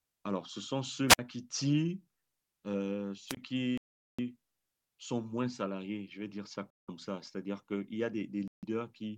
Alors, ce sont ceux-là qui tirent, euh, ceux qui sont moins salariés, je vais dire ça comme ça. C'est-à-dire qu'il y a des, des leaders qui,